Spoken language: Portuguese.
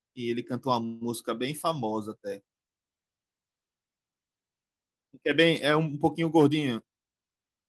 E ele cantou uma música bem famosa até. Que é bem, é um um pouquinho gordinho.